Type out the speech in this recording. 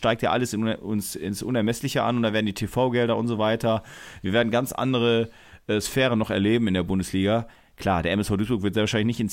steigt ja alles in, uns ins Unermessliche an und da werden die TV-Gelder und so weiter. Wir werden ganz andere äh, Sphären noch erleben in der Bundesliga. Klar, der MSV Duisburg wird sehr wahrscheinlich nicht in